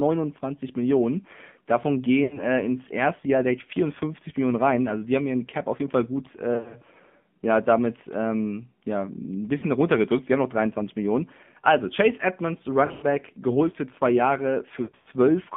129 Millionen. Davon gehen äh, ins erste Jahr direkt 54 Millionen rein. Also die haben ihren Cap auf jeden Fall gut äh, ja damit ähm, ja, ein bisschen runtergedrückt. Sie haben noch 23 Millionen. Also Chase Edmonds, Running Back, geholt für zwei Jahre für 12,1